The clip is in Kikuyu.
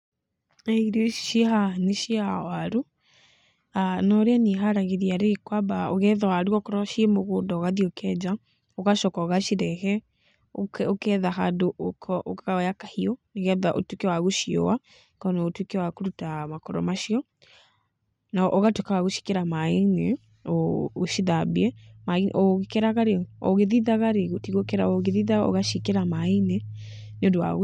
Irio ici ciĩ haha nĩ cia waru [ah]na ũrĩa niĩ haragĩria rĩ ;kũamba ũgetha warũ okorwo ciĩ mũgũnda ũgathiĩ ũkenja ũgacoka ũgacirehe ũgetha handũ ũkoya kahiũ nĩgetha ũtũĩke wa gũciũa kana ũtũĩke wa kũrũta makoro macio na ũgatũĩka wa gũciĩkĩra maa~inĩ ũcithambie o ũgĩthigaga ũga ciĩkĩra maaĩ~inĩ nĩũndũ wa